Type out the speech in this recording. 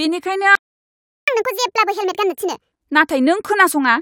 बेनिखायनो आं नोंखौ जेब्लाबो हेलमेट गान्नो थिनो, नाथाय नों खोनासङा!